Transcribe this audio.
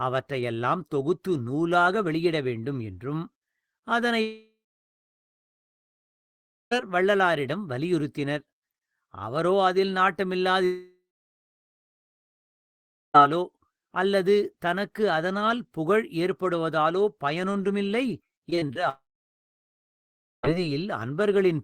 அவற்றையெல்லாம் தொகுத்து நூலாக வெளியிட வேண்டும் என்றும் அதனை பலர் வள்ளலாரிடம் வலியுறுத்தினர் அவரோ அதில் நாட்டமில்லாதிருந்தார் அச்சிடுவதாலோ அல்லது தனக்கு அதனால் புகழ் ஏற்படுவதாலோ பயனொன்றுமில்லை என்று இறுதியில் அன்பர்களின்